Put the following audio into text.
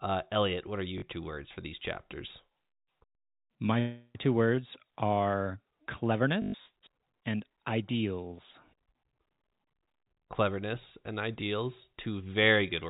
Uh, Elliot, what are your two words for these chapters? My two words are cleverness and ideals. Cleverness and ideals, two very good